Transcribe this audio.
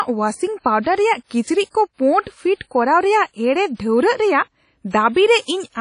washing powder ᱨᱮᱭᱟᱜ ᱠᱤᱪᱨᱤᱡ ᱠᱚ ᱯᱳᱸᱲ ᱯᱷᱤᱴ ᱠᱚᱨᱟᱣ ᱨᱮᱭᱟᱜ ᱮᱲᱮ ᱰᱷᱟᱣᱨᱟᱜ ᱨᱮᱭᱟᱜ ᱫᱟᱹᱵᱤᱨᱮ ᱤᱧ